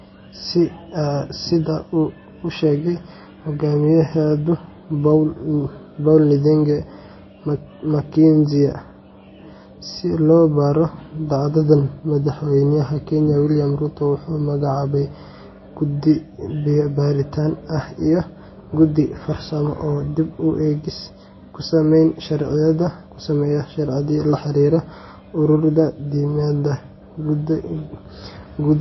sida uu u sheegay hogaamiyahooda Paul Nthenge Mackenzie. Si loo baaro dhacdadan, Madaxweynaha Kenya William Ruto wuxuu magacaabay guddi baaritaan ah iyo guddi farsamo oo dib u eegis ku sameeya sharciyada la xiriira ururada diimeed.